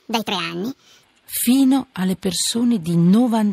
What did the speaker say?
dai tre anni fino alle persone di 90